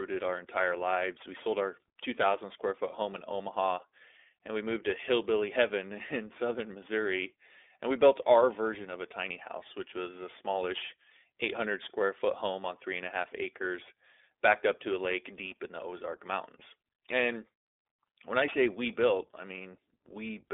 our entire lives. We sold our 2,000 square foot home in Omaha, and we moved to hillbilly heaven in southern Missouri. And we built our version of a tiny house, which was a smallish 800 square foot home on three and a half acres, backed up to a lake deep in the Ozark Mountains. And when I say we built, I mean we